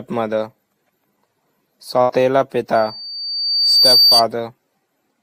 mother सौतेला पिता step father